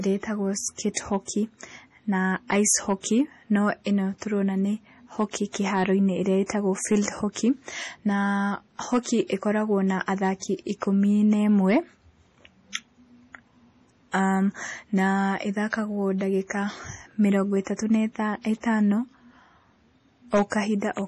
ĩrĩa ĩtagwo skate hockey na ice hockey, no ĩno tũrona nĩ hockey kĩharo-inĩ ĩrĩa ĩtagwo field hockey, na hockey ĩkoragwo na athaki ikũmi na ĩmwe na ĩthakagwo ndagĩka mĩrongo ĩtatũ na ĩtano o kahinda o